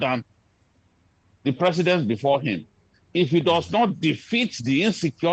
than the presidents before him. If he does not defeat the insecurity